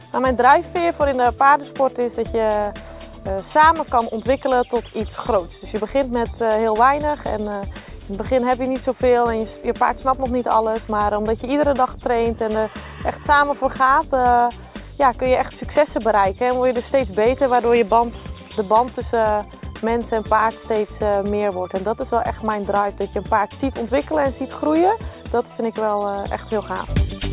Nou, mijn drijfveer voor in de paardensport is dat je eh, samen kan ontwikkelen tot iets groots. Dus je begint met eh, heel weinig en eh, in het begin heb je niet zoveel en je, je, paard snapt nog niet alles. Maar omdat je iedere dag traint en er echt samen voor gaat, ja, kun je echt successen bereiken. En word je dus steeds beter, waardoor je band, de band tussen mensen en paard steeds eh, meer wordt. En dat is wel echt mijn drive, dat je een paard ziet ontwikkelen en ziet groeien. Dat vind ik wel eh, echt heel gaaf.